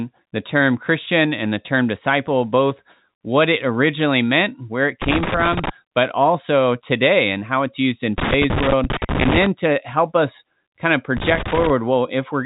the term Christian and the term disciple, both what it originally meant, where it came from, but also today and how it's used in today's world. And then to help us kind of project forward well, if we're